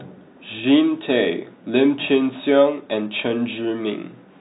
Jean Tay Lim Chin Siong and Chen Zhiming